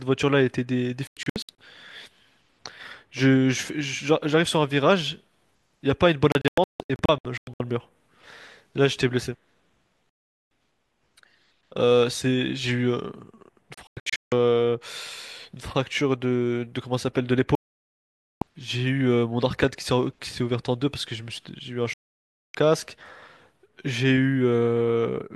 voiture-là était dé- défectueuse. Je, je fais- je- j'arrive sur un virage, il n'y a pas une bonne adhérence, et bam, je rentre dans le mur. Là, j'étais blessé. Euh, c'est, j'ai eu euh, une fracture, euh, une fracture de, de comment ça s'appelle, de l'épaule. J'ai eu euh, mon arcade qui s'est qui s'est ouverte en deux parce que je me suis- j'ai eu un choc casque. J'ai eu euh,